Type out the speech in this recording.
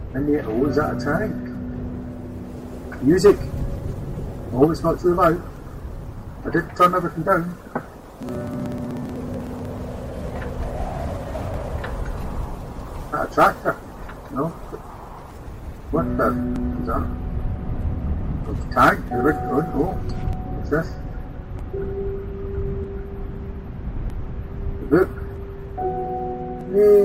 And yet, oh, is that a tank? Music. Oh, it's not too loud. I did turn everything down. Is that a tractor? No. What the? Is that? It's tagged. Oh, what's this?